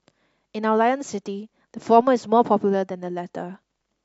in our Lion City the former is more popular than the latter